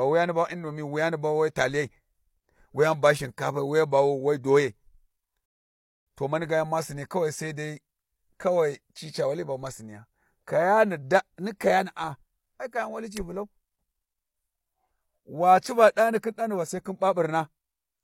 wuyani ba doyai, to mani gay an ma sinna kawai ci ca wali ba ma sinaya kayani da ni kayana a ai kayani wali cu vulai wa civa dani khin danu va sai khin baburna